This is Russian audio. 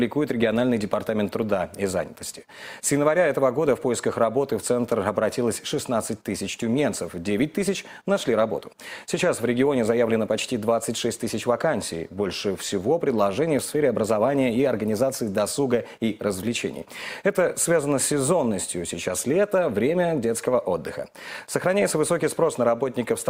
публикует региональный департамент труда и занятости. С января этого года в поисках работы в Центр обратилось 16 тысяч тюменцев, 9 тысяч нашли работу. Сейчас в регионе заявлено почти 26 тысяч вакансий. Больше всего предложений в сфере образования и организации досуга и развлечений. Это связано с сезонностью. Сейчас лето, время детского отдыха. Сохраняется высокий спрос на работников